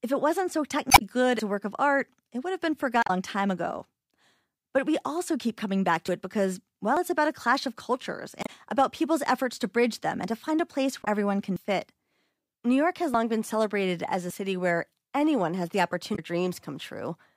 If it wasn't so technically good a work of art, it would have been forgotten long time ago. But we also keep coming back to it because, well, it's about a clash of cultures and about people's efforts to bridge them and to find a place everyone can fit. New York has long been celebrated as a city where anyone has the opportunity dreams come true.